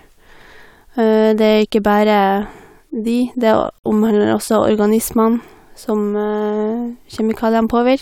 Det er ikke bare de, det å omhandler også organismene som kjemikaliene påvirker.